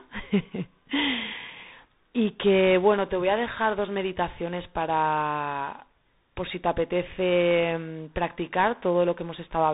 y que, bueno, te voy a dejar dos meditaciones para, por si te apetece mm, practicar todo lo que hemos estado